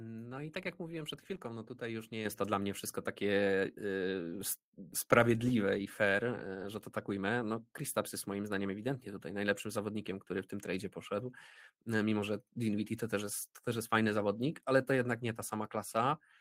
No i tak jak mówiłem przed chwilką, no tutaj już nie jest to dla mnie wszystko takie y, sprawiedliwe i fair, y, że to tak ujmę. No Kristaps jest moim zdaniem ewidentnie tutaj najlepszym zawodnikiem, który w tym tradzie poszedł, y, mimo że Dinwiddie to też, jest, to też jest fajny zawodnik, ale to jednak nie ta sama klasa.